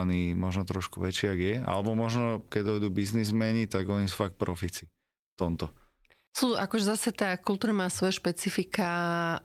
možno trošku väčší, ak je, alebo možno keď dojdu biznismeni, tak oni sú fakt profici v tomto. Sú, akože zase tá kultúra má svoje špecifika